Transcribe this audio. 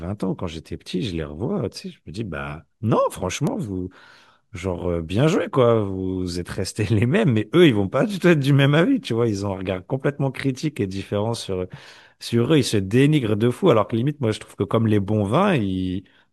20 ans, quand j'étais petit, je les revois, tu sais, je me dis, bah, non, franchement, vous, genre, euh, bien joué, quoi. Vous êtes restés les mêmes, mais eux, ils vont pas du tout être du même avis, tu vois. Ils ont un regard complètement critique et différent sur, sur eux. Ils se dénigrent de fou, alors que limite, moi, je trouve que comme les bons vins, ils,